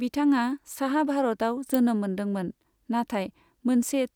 बिथाङा साहा भारतआव जोनोम मोन्दोंमोन, नाथाय मोनसे